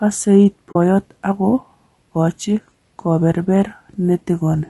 Kaseiit boyot ak ko gaji keberber netigoni